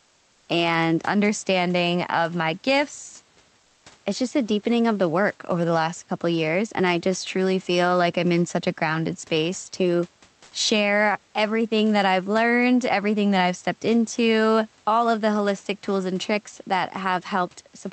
and understanding of my gifts it's just a deepening of the work over the last couple years and i just truly feel like i'm in such a grounded space to share everything that i've learned everything that i've stepped into all of the holistic tools and tricks that have helped